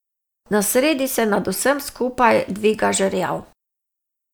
Na sredi se nad vsem skupaj dviga žerjav.